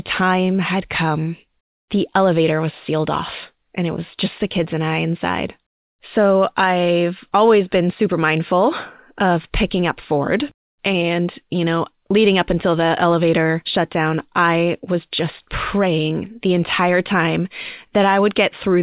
time had come. The elevator was sealed off, and it was just the kids and I inside. So I've always been super mindful of picking up Ford. And, you know, leading up until the elevator shutdown, I was just praying the entire time that I would get through